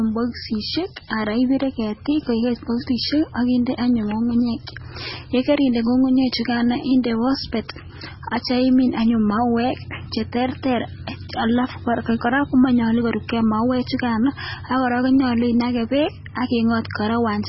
bokosisiek Ara ibire ketik ak koikeit bostishe akinde anyun ngu'ngu'nyek akitya index phosphate akitya imin anyun mauwek cheterter akoraa komanyalu korubgei mauwek chukano akoraa konyalu image bek akingot kora